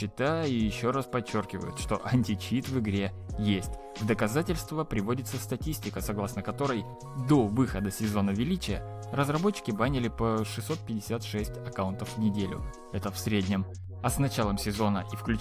античита и еще раз подчеркивают, что античит в игре есть. В доказательство приводится статистика, согласно которой до выхода сезона величия разработчики банили по 656 аккаунтов в неделю. Это в среднем. А с началом сезона и